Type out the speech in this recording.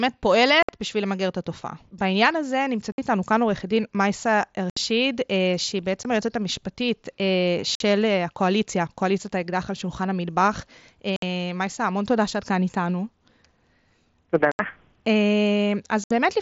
פועלת בשביל למגר את התופעה. בעניין הזה נמצאת איתנו כאן עורכת דין מייסה ארשיד, אה, שהיא בעצם היועצת המשפטית אה, של אה, הקואליציה, קואליציית האקדח על שולחן המטבח. אה, מייסה, המון תודה שאת כאן איתנו. תודה לך. אה, אז באמת